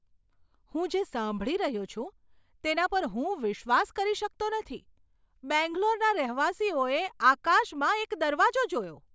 હું જે સાંભળી રહ્યો છું તેના પર હું વિશ્વાસ કરી શકતો નથી! બેંગ્લોરના રહેવાસીઓએ આકાશમાં એક દરવાજો જોયો!